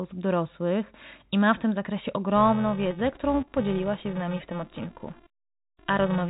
osób dorosłych i ma w tym zakresie ogromną wiedzę, którą podzieliła się z nami w tym odcinku. A rozmawiamy